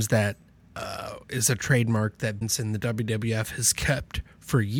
that uh, is a trademark that Vince and the WWF has kept for